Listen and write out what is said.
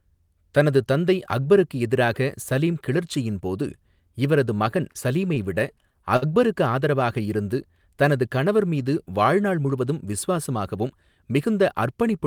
தனது தந்தை அக்பருக்கு எதிராக சலீம் கிளர்ச்சியின் போது, இவரது மகன் சலீமை விட அக்பருக்கு ஆதரவாக இருந்து, தனது கணவர் மீது வாழ்நாள் முழுவதும் விசுவாசமாகவும், மிகுந்த அர்ப்பணிப்புடனும்